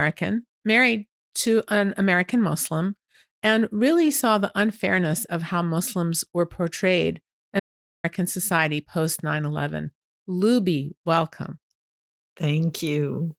American married to an American Muslim and really saw the unfairness of how Muslims were portrayed in American society post 9 11. Luby, welcome. Thank you.